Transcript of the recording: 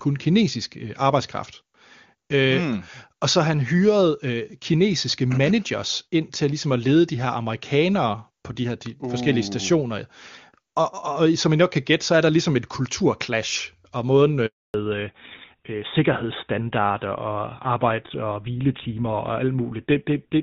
kun kinesisk øh, arbejdskraft. Øh, mm. Og så han hyrede øh, kinesiske managers ind til ligesom at lede de her amerikanere på de her de uh. forskellige stationer. Og, og, og som I nok kan gætte, så er der ligesom et kulturklash, og måden øh, med... øh, øh sikkerhedsstandarder og arbejde og hviletimer og alt muligt, det, det, det,